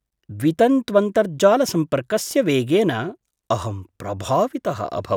वितन्त्वन्तर्जालसम्पर्कस्य वेगेन अहं प्रभावितः